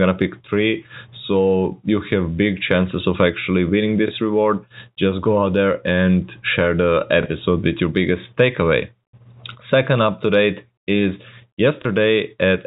gonna pick three. So you have big chances of actually winning this reward. Just go out there and share the episode with your biggest takeaway. Second up to date is yesterday at